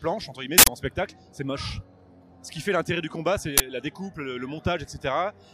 planches, entre guillemets, c'est en spectacle, c'est moche. Ce qui fait l'intérêt du combat, c'est la découpe, le, montage, etc.